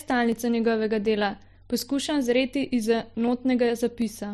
stalnica njegovega dela: "Poskušam zreti izza notnega zapisa".